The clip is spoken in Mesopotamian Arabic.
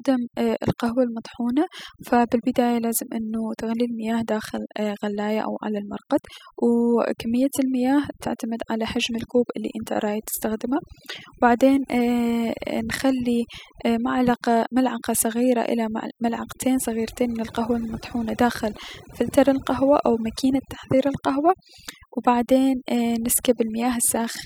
القهوة المطحونة ف بالداية لازم انو تغلي المياه داخل غلاية او على المرقد و كمية المياه تعتمد على حجم الكوب الي انت رايد تستخدمه، بعدين اي اي نخلي معلقة- ملعقة صغيرة الى ملعقتين صغيرتين من القهوة المطحونة داخل فلتر القهوة او مكينة تحضير القهوة و بعدين نسكب المياه الساخن